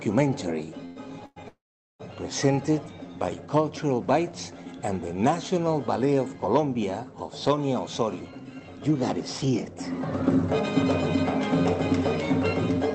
documentary presented by Cultural Bites and the National Ballet of Colombia of Sonia Osorio. You gotta see it.